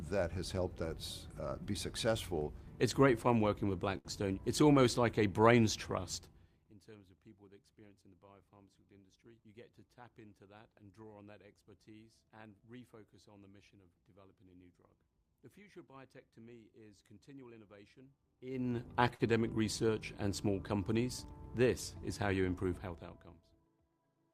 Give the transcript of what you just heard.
that has helped us uh, be successful. It's great fun working with Blackstone. It's almost like a brains trust in terms of people with experience in the biopharmaceutical industry. You get to tap into that and draw on that expertise and refocus on the mission of developing a new drug. The future of biotech to me is continual innovation in academic research and small companies. This is how you improve health outcomes.